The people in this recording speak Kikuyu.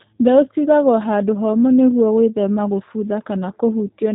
Mbeũ cigagwo handũ homũ nĩguo gwĩthema gũbutha kana kũhutio